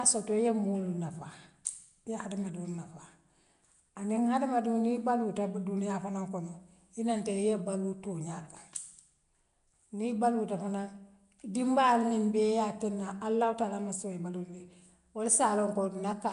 soto yee moolu nafa yee hadama diŋool nafa aniŋ hadama diŋoo niŋ i baluuta ibe duniyaa fanaŋ kono iŋonta yee baluu tooňaata niŋ i balluta fanaŋ dimbayaal ňiŋ bee yaa tirnaa allah ta'alaa massoo yeel baluundi wala saaňe wolako na kar